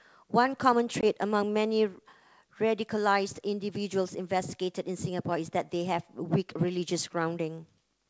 one common trait among many radicalised individuals investigated in Singapore is that they have weak religious grounding